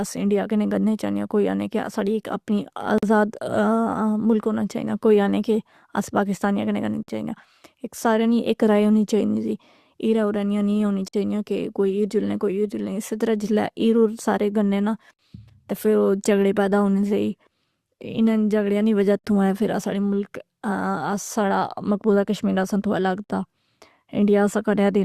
اس انڈیا کنے گنے چاہینیاں، کوئی آنے کہ اساڑی ایک اپنی آزاد ملک ہونا چائینا، کوئی آنے کے اس پاکستانیہ گنے گنے چائینا، سارے ایک رائے ہونی چائینی زی، ایرا اورانیاں نہیں ہونی چائینیاں کہ کوئی ایرجلنے کوئی ایر جلنے، اسے طرح جسلے ایراور سارے گنے نہ، تہ فر او جھگڑے پیدا ہونے سے ہلای، انان جھگڑیاں نی وجہ تھوں اے فر آساڑے ملک، آساڑا مقبوضہ کشمیر اساں تھوں الگ دا، انڈیا سا کا نۓ دینہ